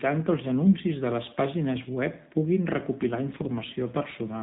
evitant que els anuncis de les pàgines web puguin recopilar informació personal.